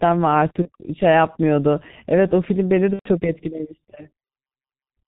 ve artık şey yapmıyordu. Evet o film beni çok etkilemişti.